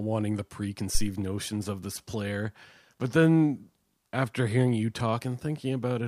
wanting the preconceived notions of this player. But then after hearing you talk and thinking about it